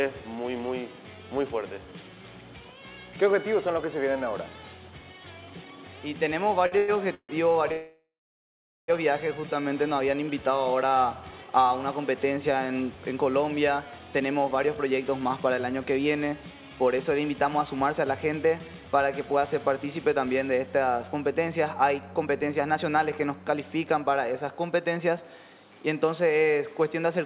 es muy, muy, muy fuerte. ¿Qué objetivos son los que se vienen ahora? Y tenemos varios objetivos, varios viajes. Justamente nos habían invitado ahora a una competencia en, Colombia. Tenemos varios proyectos más para el año que viene. Por eso le invitamos a sumarse a la gente para que pueda ser partícipe también de estas competencias. Hay competencias nacionales que nos califican para esas competencias y entonces es cuestión de